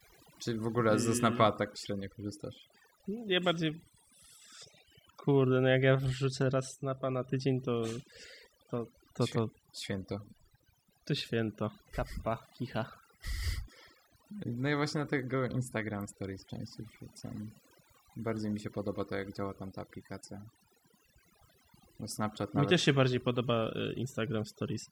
Czy w ogóle z mm. Snapa tak średnio korzystasz? Ja bardziej. Kurde, no jak ja wrzucę raz Snapa na tydzień, to. To. to, to... Święto. To święto. Kappa, kicha. No i właśnie na tego Instagram Stories częściej wrzucam. Bardziej mi się podoba to, jak działa tam ta aplikacja. Bo Snapchat nawet... Mi też się bardziej podoba y, Instagram Stories.